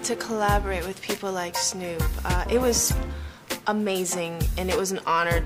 to collaborate with people like Snoop? Uh, it was amazing, and it was an honor